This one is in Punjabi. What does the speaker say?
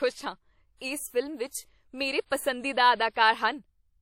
ਖੁਸ਼ ਹਾਂ। ਇਸ ਫ਼ਿਲਮ ਵਿੱਚ ਮੇਰੇ ਪਸੰਦੀਦਾ ਅਦਾਕਾਰ ਹਨ।